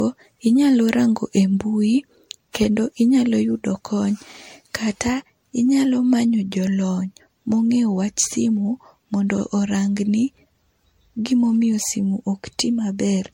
inyalo rango e mbui kendo inyalo yudo kony. Kata inyalo manyo jolony mong'eyo wach simu mondo orang ni gima omiyo simu ok ti maber.